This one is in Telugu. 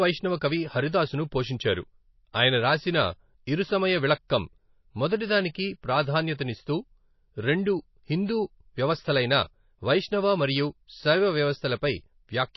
వైష్ణవ కవి హరిదాసును పోషించారు, ఆయన రాసిన ఇరుసమయ విళక్కం, మొదటిదానికి ప్రాధాన్యతనిస్తూ, రెండు హిందూ వ్యవస్థలైన వైష్ణవ మరియు శైవ వ్యవస్థలపై